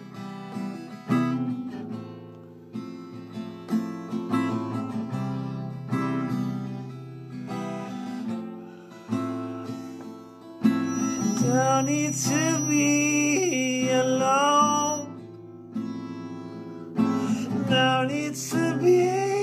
Don't need to be alone. to be